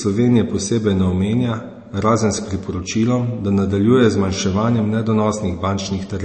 Slovenije posebej ne omenja razen s priporočilom, da nadaljuje z zmanjševanjem nedonosnih bančnih